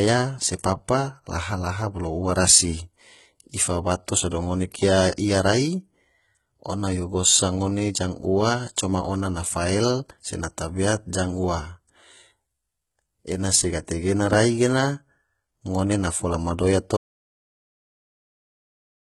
yaya se papa laha laha bolo ua rasi ifa bato sado ngone kia iya rai ona yo gosa ngone jang ua coma ona fael se ona na tabeat jang ua ene se gategena rai gena ngone na fola madoya